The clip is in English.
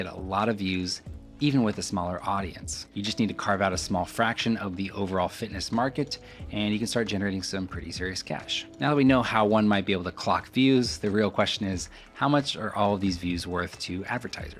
a lot of views even with a smaller audience. You just need to carve out a small fraction of the overall fitness market and you can start generating some pretty serious cash. Now that we know how one might be able to clock views, the real question is how much are all of these views worth to advertisers?